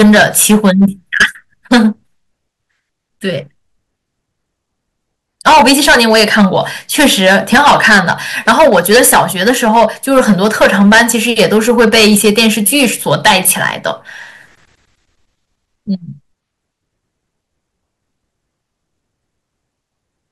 跟着《棋魂》对。然后围棋少年》我也看过，确实挺好看的。然后我觉得小学的时候，就是很多特长班其实也都是会被一些电视剧所带起来的。嗯，